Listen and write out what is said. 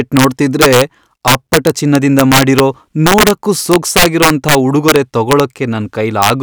ನೋಡ್ತಿದ್ರೆ, ಅಪ್ಪಟ ಚಿನ್ನದಿಂದ ಮಾಡಿರೋ, ನೋಡಕ್ಕೂ ಸೊಗ್ಸಾಗಿರೋಂಥ ಉಡುಗೊರೆ ತಗೊಳಕ್ಕೆ ನನ್ಕೈಲಾಗತ್ತೋ